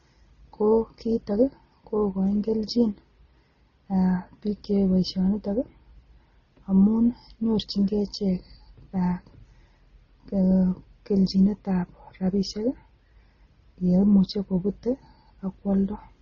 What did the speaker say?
ko kiito kii kokochi keljin bik cheyoe boishinito nii amun nyorchin gee ichek ee keljiniet tab rabishek ki yeimuche kubut tii ak kwoldoo,